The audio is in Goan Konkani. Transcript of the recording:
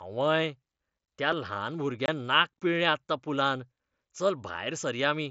आंवंय! त्या ल्हान भुरग्यान नाक पिळ्ळें आत्तां पुलांत. चल भायर सरया आमी.